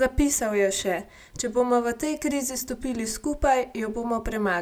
Zapisal je še: "Če bomo v tej krizi stopili skupaj, jo bomo